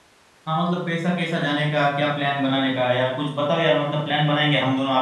हाँ मतलब कैसा कैसा जाने का क्या प्लान बनाने का यार कुछ बताओ यार मतलब प्लान बनाएंगे हम दोनों